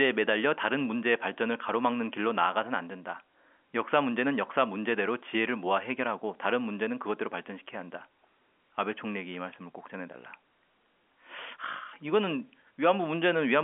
매달려 다른 문제의 발전을 가로막는 길로 나아가선 안 된다. 역사 문제는 역사 문제대로 지혜를 모아 해결하고 다른 문제는 그것대로 발전시켜야 한다. 아베 총리에게 이 말씀을 꼭 전해달라. 하, 이거는 위안부 문제는 위안부